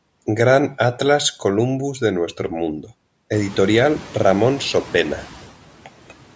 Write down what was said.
Gran Atlas Columbus de Nuestro Mundo.Editorial Ramón Sopena.